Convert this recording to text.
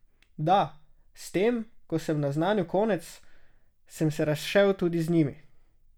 Da, s tem, ko sem naznanil konec, sem se razšel tudi z njim.